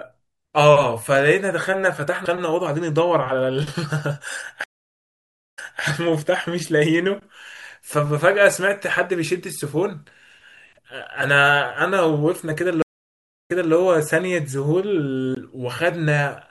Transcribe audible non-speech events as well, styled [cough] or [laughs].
اه فلقينا دخلنا فتحنا ودخلنا اوضه قاعدين ندور على ال- [laughs] على المفتاح مش لاقيينه ففجأة سمعت حد بيشد السيفون انا انا وقفنا كده اللي هو ثانية ذهول وخدنا